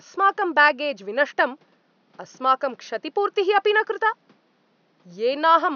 अस्माकम् ब्यागेज् विनष्टं, अस्माकं क्षतिपूर्तिः अपि न कृता, येनाहं